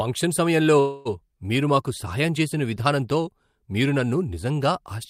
function సమయంలో మీరు మాకు సహాయం చేసిన విధానంతో మీరు నన్ను నిజంగా